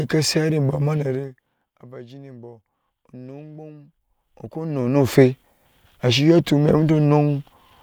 sheerenbɔ amanerek aba jinenbɔ anunkbom oko noa nɔ ofhee